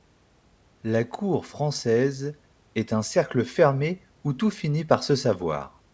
La cour française au est un cercle fermé où tout finit par se savoir...